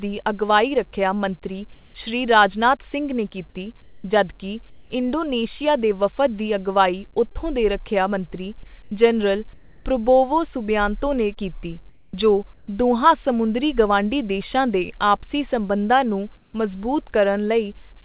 ਦੀ ਅਗਵਾਈ ਰੱਖਿਆ ਮੰਤਰੀ ਸ਼੍ਰੀ ਰਾਜਨਾਥ ਸਿੰਘ ਨੇ ਕੀਤੀ ਜਦਕਿ ਇੰਡੋਨੇਸ਼ੀਆ ਦੇ ਵਫਦ ਦੀ ਅਗਵਾਈ ਉਥੋਂ ਦੇ ਰੱਖਿਆ ਮੰਤਰੀ ਜਨਰਲ ਪ੍ਰਬੋਵੋ ਸੁਬਿਆਂਤੋ ਨੇ ਕੀਤੀ ਜੋ ਦੋਹਾਂ ਸਮੁੰਦਰੀ ਗਵਾਂਢੀ ਦੇਸ਼ਾਂ ਦੇ ਆਪਸੀ ਸੰਬੰਧਾਂ ਨੂੰ ਮਜ਼ਬੂਤ ਕਰਨ ਲਈ